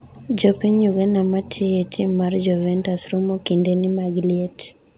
jopiny Uganda ma tije e tim mar Joventus rumo kindeni mag liet